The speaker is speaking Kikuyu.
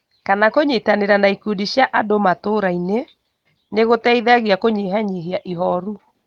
kana kũnyitanĩra na ikundi cia andũ matũũrainĩ, nĩ gũteithagia kũnyihanyihia ihooru.